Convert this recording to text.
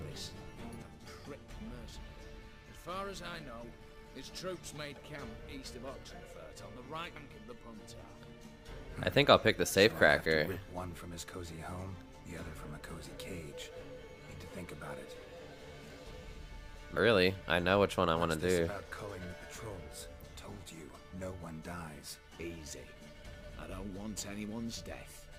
a prick mercenary. As far as I know, his troops made camp east of Oxenfurt on the right bank of the Pontar. I think I'll pick the safecracker. So one from his cozy home, the other from a cozy cage. Need to think about it. really. I know which one I want to do. About culling the patrols. No one dies. Easy. I don't want anyone's death.